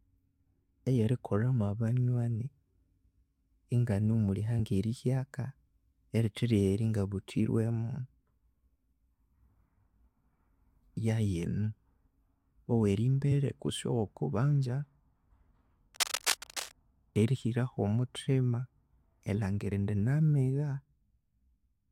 eya eye rikolha mwabanywani ingane omwalhihanga erihyaka eritheryaghe eryangabuthirimwe yaghino, owerimbere kutse owokubanza. Erihiraho omuthima erilhangira indi namigha